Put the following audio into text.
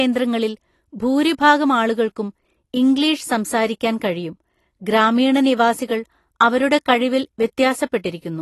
കേന്ദ്രങ്ങളിൽ ഭൂരിഭാഗം ആളുകൾക്കും ഇംഗ്ലീഷ് സംസാരിക്കാൻ കഴിയും; ഗ്രാമീണ നിവാസികൾ അവരുടെ കഴിവിൽ വ്യത്യാസപ്പെട്ടിരിക്കുന്നു.